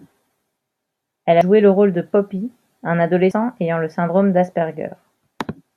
Elle a joué le rôle de Poppy, un adolescent ayant le syndrome d'Asperger.